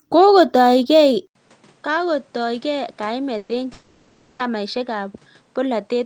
Kakotoei kaimet eng chamaishek ab bolotet eng